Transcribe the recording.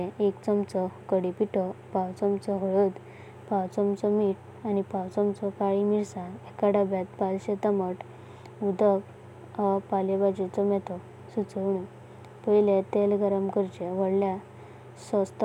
एक चमचो कडी पितो। एक चमचो हळद। पाव चमचो मिठा। पाव चमचो काली मिश्रसांग। एका डब्यांत पळसे टोमाट। एक उदक वा भाजिपलेयाचो म्हेतो। सुचोवणेयो तेल गरम कर्चें-वढालेया